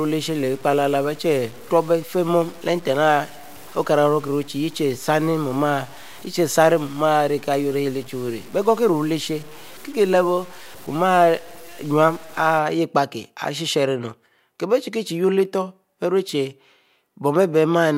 puteb biefieh miel mu leh-nten arieh okara, chie yeh chie s'senni mu sarri mu, bieko rurueih leh-lyishe, kileb nnue. aieh epikie kie bechie-chiekieh yurro lehtur, bie ruchi bon aribiemiel